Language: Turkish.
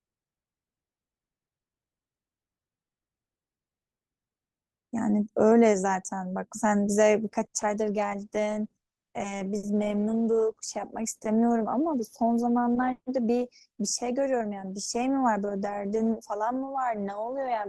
Yani öyle zaten bak sen bize birkaç aydır geldin. Ee, biz memnunduk. Şey yapmak istemiyorum ama bu son zamanlarda bir bir şey görüyorum yani bir şey mi var böyle derdin falan mı var? Ne oluyor yani